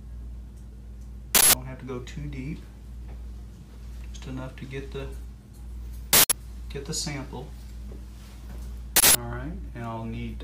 Don't have to go too deep. Just enough to get the get the sample. All right, and I'll need,